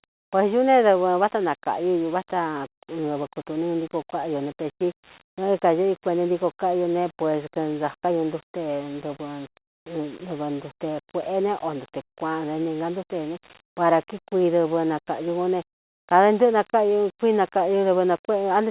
Pē yú ne dɨvɨ vááta nakāꞌyú ú ñūvátaɨvɨ kutūni un ntíko kuáꞌyū ne pēxí é kaeꞌɨ ú kueꞌenta é ntíko káꞌyu ne pues ndāká ñun ntúte dɨvɨ ntute kuēꞌe ne o ntute kuāꞌan né nīngantúte ne para kí kui dɨvɨ nakāꞌyu kó ne kāda ntɨꞌɨ nakáꞌiu kui nakaꞌñu ɨvɨ nkuéꞌ ante